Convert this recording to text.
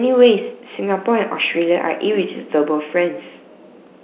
ways Singapore and Australia are irresistible friends